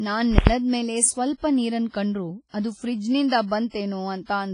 ನಾನ್ ನೆಲದ್ ಮೇಲೆ ಸ್ವಲ್ಪ ನೀರನ್ ಕಂಡ್ರು ಅದು ಫ್ರಿಜ್ನಿಂದ ಬಂತ್ ಏನೋ ಅಂತ